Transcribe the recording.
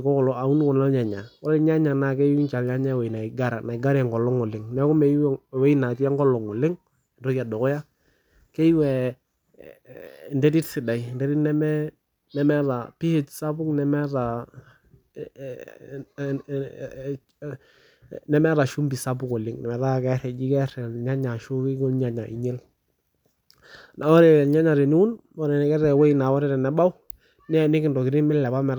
aun kulo nyanya naa keyieu ewueji nigara enkolog oleng neeku meyieu ewueji netii enkolog neyieu enterit sidai nemetaa shimbi ore irnyanya teniun niyiniki entokitin metaa